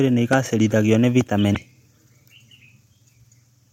igacĩrithagio nĩ vitameni